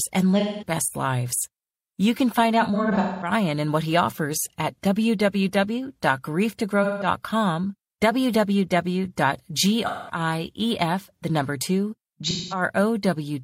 and live best lives. You can find out more about Brian and what he offers at www.grieftogrowth.com www.grief, the number two,